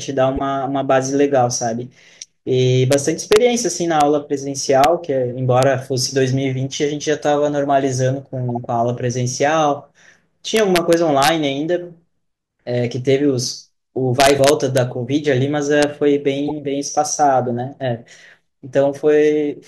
te dá uma, uma base legal, sabe? E bastante experiência, assim, na aula presencial, que eh, embora fosse 2020, a gente já estava normalizando com, com a aula presencial. Tinha alguma coisa online ainda, eh, que teve os, o vai e volta da Covid ali, mas eh, foi bem, bem espaçado, né? É, então foi,